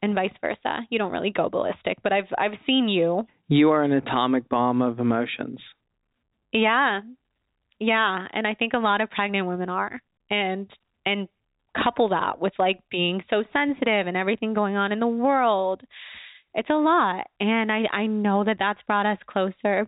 and vice versa. You don't really go ballistic, but I've, I've seen you. You are an atomic bomb of emotions. Yeah. Yeah. And I think a lot of pregnant women are. And, and couple that with like being so sensitive and everything going on in the world it's a lot. And I, I know that that's brought us closer